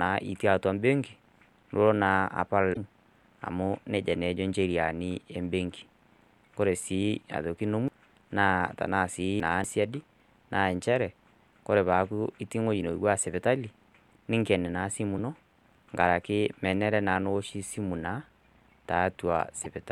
naa ore itii atua embenki, nilo naa apal amu neija naa ejo incheriani embenki. Ore sii aitoki ene musho, tana naa sii siadi, naa nchere, tenelo neaku itii ewueji naaku sipitali, ninken naa esimu ino, enkaraki naa menare naa neoshi esimu naa tiatua sipitali.